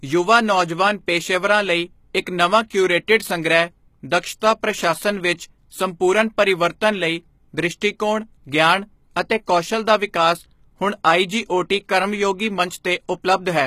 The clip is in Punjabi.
ਯੁਵਾ ਨੌਜਵਾਨ ਪੇਸ਼ੇਵਰਾਂ ਲਈ ਇੱਕ ਨਵਾਂ ਕਿਉਰੇਟਿਡ ਸੰਗ੍ਰਹਿ ਦਕਸ਼ਤਾ ਪ੍ਰਸ਼ਾਸਨ ਵਿੱਚ ਸੰਪੂਰਨ ਪਰਿਵਰਤਨ ਲਈ ਦ੍ਰਿਸ਼ਟੀਕੋਣ, ਗਿਆਨ ਅਤੇ ਕੌਸ਼ਲ ਦਾ ਵਿਕਾਸ ਹੁਣ ਆਈਜੀਓਟੀ ਕਰਮਯੋਗੀ ਮੰਚ ਤੇ ਉਪਲਬਧ ਹੈ।